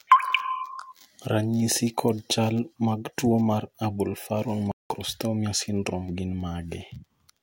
ranyisi kod chal mag tuo mar Ablepharon macrostomia syndrome gin mage?